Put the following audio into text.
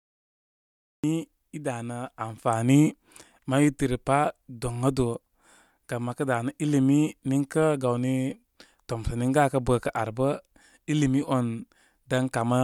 ilimi i danə amfani may yutiri rə pá, doŋado gam məkə danə ilimi nin kə gawni tomsə niŋkəa akə bə kə ar bə ilimi ca dankamə